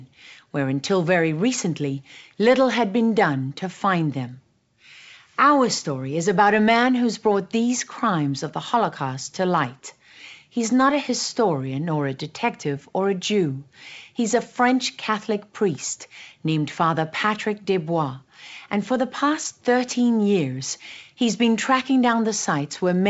where until very recently, little had been done to find them. Our story is about a man who's brought these crimes of the Holocaust to light. He's not a historian or a detective or a Jew. He's a French Catholic priest named Father Patrick Desbois, and for the past 13 years, He's been tracking down the sites where